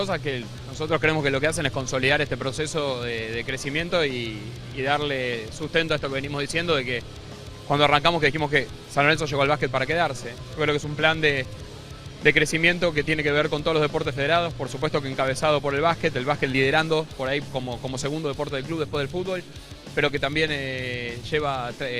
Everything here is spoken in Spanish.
cosas que nosotros creemos que lo que hacen es consolidar este proceso de, crecimiento y, darle sustento a esto que venimos diciendo de que cuando arrancamos que dijimos que San Lorenzo llegó al básquet para quedarse. Yo creo que es un plan de, crecimiento que tiene que ver con todos los deportes federados, por supuesto que encabezado por el básquet, el básquet liderando por ahí como segundo deporte del club después del fútbol pero que también eh, lleva,